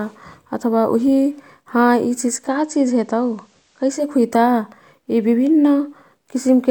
अथवा उही ,हाँ यी चिज का चिजहे तौ, कैसेक हुइता यी विभिन्न किसिमके